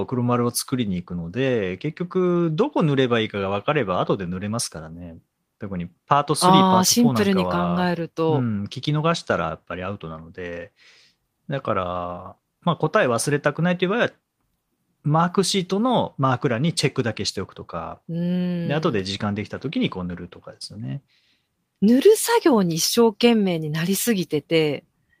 黒丸を作りに行くので、結局、どこ塗ればいいかが分かれば、後で塗れますからね。特にパート3、パート4なんかはシンプルに考えると、うん、聞き逃したらやっぱりアウトなので、だから、まあ、答え忘れたくないという場合は、マークシートのマーク欄にチェックだけしておくとか、で後で時間できた時にこう塗るとかですよね。塗る作業に一生懸命になりすぎてて、